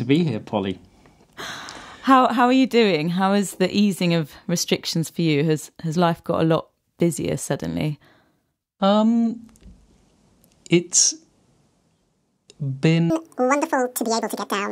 be here, Polly. How how are you doing? How is the easing of restrictions for you? Has has life got a lot busier suddenly? Um, it's been wonderful to be able to get down